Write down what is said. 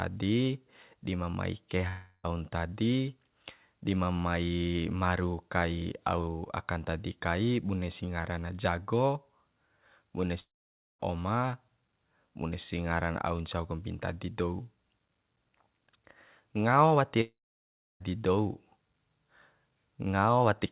ntadi di ma mai keha au ntadi di ma mai maru kai aw aka ntadi kai bune si ngara na jago bune oma bune si ngaran au ncau kombi ntadi dou ngao wati ntadi dou ngao wati